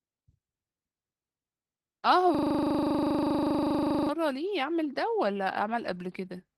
اه مرة ليه يعمل ده ولا عمل قبل كده